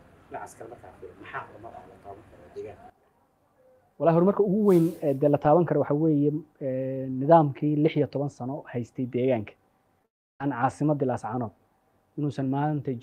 dhinacaas kale markaa maxaa horumar ah la taaban karo deegaanka walahi horumarka ugu weyn dee la taaban kara waxa weeye nidaamkii lix iyo toban sano haystay deegaanka ahaan caasimadii laascanood inuusan maanta